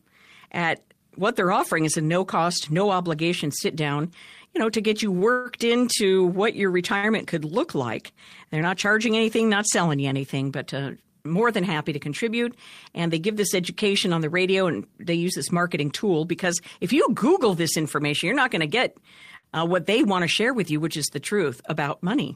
At what they're offering is a no-cost, no-obligation sit-down. You know, to get you worked into what your retirement could look like. They're not charging anything, not selling you anything, but uh, more than happy to contribute. And they give this education on the radio and they use this marketing tool because if you Google this information, you're not going to get uh, what they want to share with you, which is the truth about money.